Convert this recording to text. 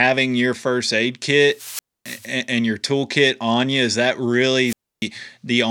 having your first aid kit and, and your toolkit on you is that really the